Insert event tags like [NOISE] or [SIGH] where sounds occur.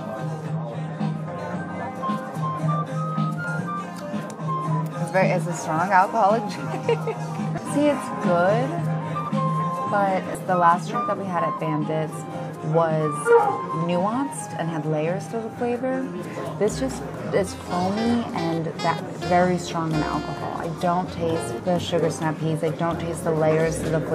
very it's a strong alcoholic drink. [LAUGHS] See, it's good, but the last drink that we had at Bandits was nuanced and had layers to the flavor. This just is foamy and that very strong in alcohol. I don't taste the sugar snap peas. I don't taste the layers to the